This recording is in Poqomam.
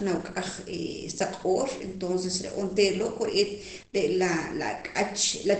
nawik'aj saq q'oor entoonces re' onteera loo' kore'eet la ak'ach la